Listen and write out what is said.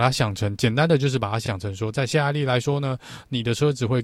它想成简单的，就是把它想成说，在下压力来说呢，你的车子会